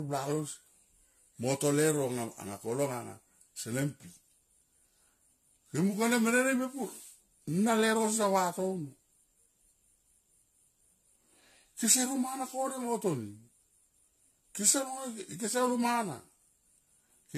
blalol sier moto leuro anga kolo nga sene mpi. Ke mung kone mene ni mepur na leuro si ta vatono kese ro mana kore mo toni, kese ro mana ke